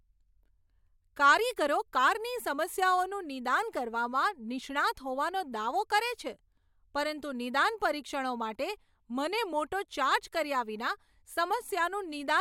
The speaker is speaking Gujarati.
કારીગરો કારની સમસ્યાઓનું નિદાન કરવામાં નિષ્ણાંત હોવાનો દાવો કરે છે પરંતુ 'નિદાન પરીક્ષણો' માટે મને મોટો ચાર્જ કર્યા વિના સમસ્યાનું નિદાન